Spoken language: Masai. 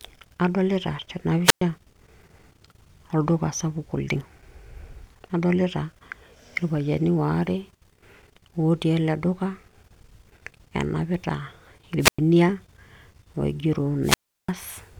adolita tena pisha olduka sapuk oleng adolita irpayiani waare otii ele duka enapita irbenia oigero